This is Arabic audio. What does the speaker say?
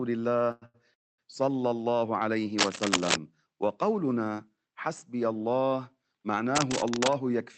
الله صلى الله عليه وسلم وقولنا حسبي الله معناه الله